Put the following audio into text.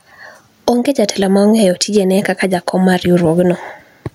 onge jatelo ma ong'eyo tijene kaka jakom mar riwruogno